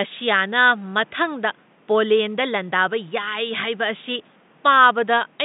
ꯔꯁꯤꯌꯥꯅ ꯃꯊꯪꯗ ꯄꯣꯂꯦꯟꯗ ꯂꯥꯟꯗꯥꯕ ꯌꯥꯏ ꯍꯥꯏꯕ ꯑꯁꯤ ꯄꯥꯕꯗ